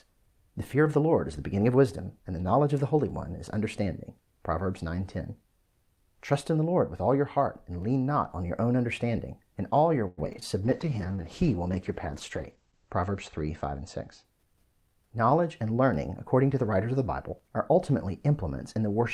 The fear of the Lord is the beginning of wisdom, and the knowledge of the Holy One is understanding. Proverbs 9:10. Trust in the Lord with all your heart and lean not on your own understanding. In all your ways submit to him, and he will make your path straight. Proverbs 3, 5, and 6. Knowledge and learning, according to the writers of the Bible, are ultimately implements in the worship